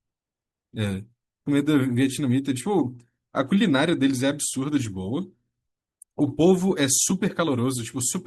É. Comida vietnamita. Tipo, a culinária deles é absurda de boa. O povo é super caloroso, tipo, super